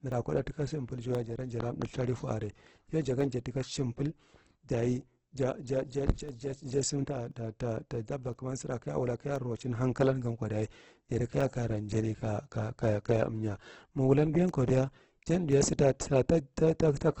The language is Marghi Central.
Nara kuɗa taka shimpal cuwa jargye jara mɗa mthalifu are. Yo, jagan jataka shimpal, dayi, ja, ja, ja, ja, sam ta, ta, ta, dabba kaman, sara kawula ka roccin hankalangan kwa dayi jadi kayara njani kaya amnya magwulangankwa diya, jan biya sat sara tata